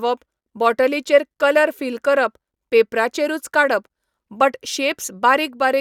बोटलीचेर colour fill करप पेपराचेरूच काडप, बट शेप्स बारीक बारीक